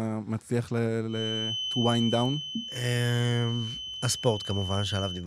מצליח ל... ל to wind down? אמ, הספורט, כמובן, שעליו